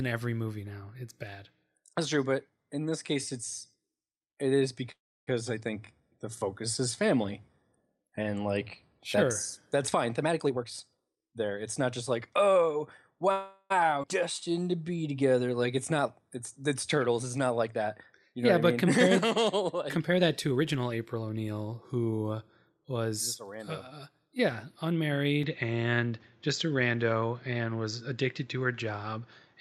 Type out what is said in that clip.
in every movie now. It's bad. That's true. But in this case, it's, it is because I think the focus is family. And like, sure. that's, that's fine. Thematically, it works there. It's not just like, oh, wow, destined to be together. Like, it's not, it's, it's turtles. It's not like that. You know yeah, but I mean? compare like, compare that to original April O'Neil, who was just a random. Uh, yeah, unmarried and just a rando and was addicted to her job. And